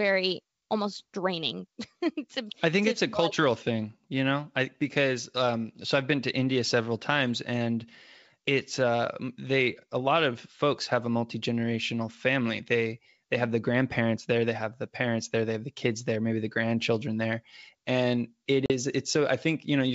very almost draining. to, I think it's a cultural like, thing, you know, I because um, so I've been to India several times and it's uh, they a lot of folks have a multi generational family. They they have the grandparents there, they have the parents there, they have the kids there, maybe the grandchildren there, and it is it's so I think you know you're